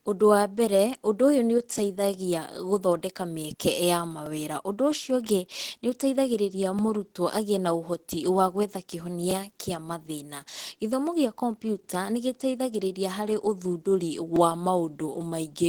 Ũndũ wambere, ũndũ ũyũ nĩ ũteithagia gũthondeka mĩeke ya mawĩra. Ũndũ ũcio ũngĩ, nĩũteithagĩrĩria mũrutwo agĩe na ũhoti wa gwetha kĩhonia kĩa mathĩna. Gĩthomo gĩa kompyuta nĩ gĩteithagĩrĩria harĩ ũthundũri wa maũndũ maingĩ